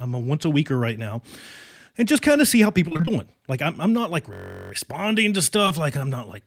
I'm a once a weeker right now and just kind of see how people are doing. Like, I'm, I'm not like responding to stuff. Like, I'm not like